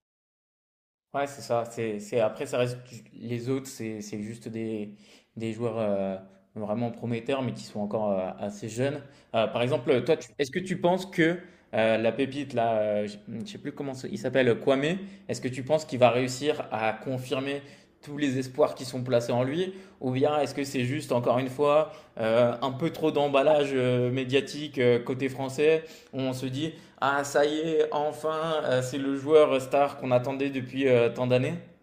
Ouais, c'est ça. C'est, c'est, après, ça reste ju- les autres, c'est, c'est juste des, des joueurs euh, vraiment prometteurs, mais qui sont encore euh, assez jeunes. Euh, par exemple, toi, tu- est-ce que tu penses que euh, la pépite, là, euh, je ne sais plus comment ça- il s'appelle, Kwame, est-ce que tu penses qu'il va réussir à confirmer tous les espoirs qui sont placés en lui, ou bien est-ce que c'est juste, encore une fois, euh, un peu trop d'emballage euh, médiatique euh, côté français, où on se dit, Ah, ça y est, enfin, euh, c'est le joueur star qu'on attendait depuis euh, tant d'années.